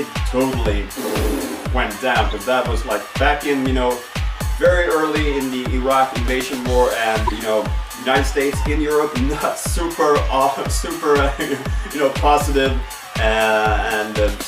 totally went down, but that was like back in, you know, very early in the Iraq invasion war and, you know, United States, in Europe, not super, uh, super, you know, positive. Uh, and um,